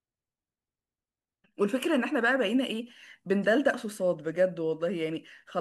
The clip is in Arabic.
والفكرة ان احنا بقى بقينا ايه بندلدق صوصات بجد والله يعني